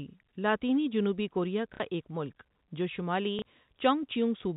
لاطینی جنوبی کوریا کا ایک ملک جو شمالی چونگچیونگ صوبہ